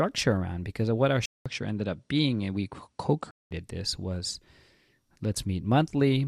structure around because of what our structure ended up being. And we co created this was let's meet monthly,